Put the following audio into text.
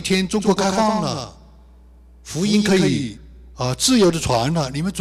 天中国开放了，福音可以啊自由的传了，你们准